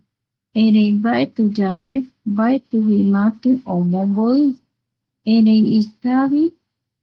erei maeti yave mbaetivi mati omombo i erei ikavi